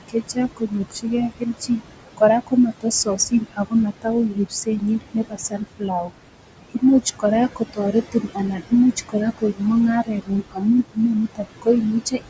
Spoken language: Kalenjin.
chechang konyorchike kelchin. Kora komotososin ago mataui ripsenyin, nebo sunflower. Ako imuch kora kotoretin anan imuch kora koik mungarangung, amun inoniton, koimuche